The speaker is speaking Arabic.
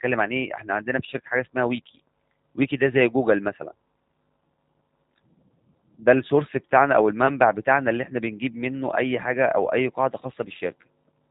بتتكلّم عن إيه، إحنا عندنا في الشركة حاجة اسمها wiki ويكي ده زي جوجل مثلا ده السورس بتاعنا او المنبع بتاعنا اللي احنا بنجيب منه اي حاجه او اي قاعده خاصه بالشركه